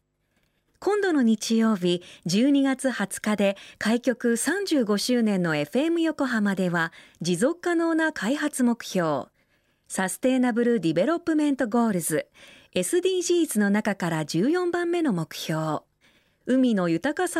今度の日曜日12月20日で開局35周年の FM 横浜では持続可能な開発目標サステイナブルディベロップメントゴールズ SDGs の中から14番目の目標海の豊かさ